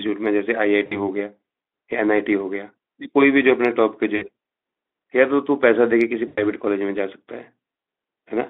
institute में जैसे IIT हो गया या एनआईटी हो गया या कोई भी जो अपने टॉप के जो या तो तू पैसा दे के किसी प्राइवेट कॉलेज में जा सकता है है ना